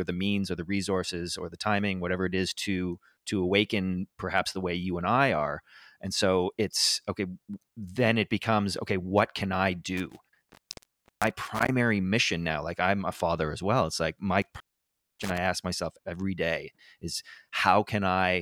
or the means or the resources or the timing whatever it is to to awaken perhaps the way you and i are and so it's okay then it becomes okay what can i do primary mission now like i'm a father as well it's like my ask myself every day is how can i